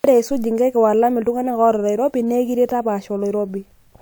Ore aisuj inkaik o-alam iltungana oata oloirobi na ekiet napaasha oloirobi.